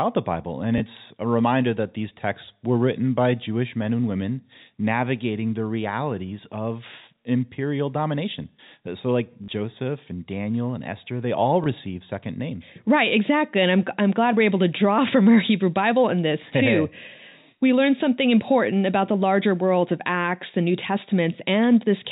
the Bible, and it's a reminder that these texts were written by Jewish men and women navigating the realities of imperial domination. Uh, so like Joseph and Daniel and Esther, they all receive second names. Right, exactly. And I'm I'm glad we're able to draw from our Hebrew Bible in this too. We learn something important about the larger world of Acts, the New Testaments, and this